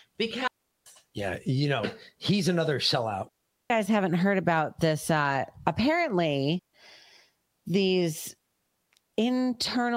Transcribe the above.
Because yeah, you know, he's another sellout. guys haven't heard about this, uh apparently these internal